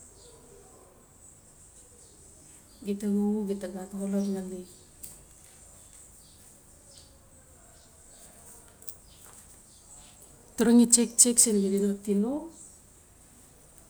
gita xukxuk gita gat xolot ngali turungi tsektsek siin naxida no tino